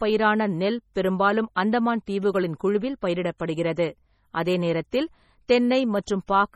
பயிரான நெல் பெரும்பாலும் அந்தமான் தீவுகளின் குழுவில் பயிரிடப்படுகிறது, அதே நேரத்தில் தென்னை மற்றும் பாக்கு